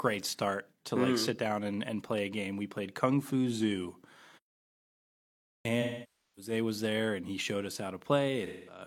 great start to like mm. sit down and, and play a game. We played Kung Fu Zoo and was there, and he showed us how to play. a